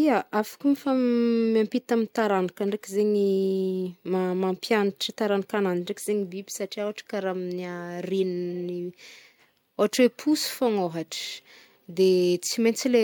Hia! Afk mifam- miempita amin taranaka ndreiky zegny- ma- mampiantra tarankanan ndreiky zegny ny biby satria ôhatra kara amin'ny- renin'ny- ôhtr hoe posy fôgna ôhatr, de tsy maintsy le